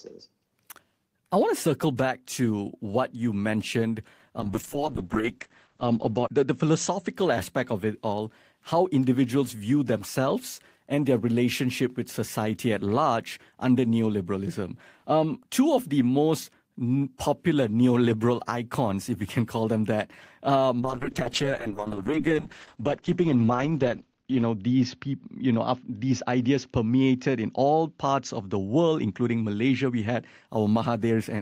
I want to circle back to what you mentioned um, before the break um, about the, the philosophical aspect of it all, how individuals view themselves and their relationship with society at large under neoliberalism. Um, two of the most popular neoliberal icons, if we can call them that, uh, Margaret Thatcher and Ronald Reagan. But keeping in mind that you know these people you know these ideas permeated in all parts of the world including malaysia we had our mahathirs and,